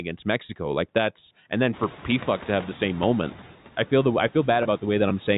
against Mexico." Like that's and then for P fuck to have the same moment. I feel the I feel bad about the way that I'm saying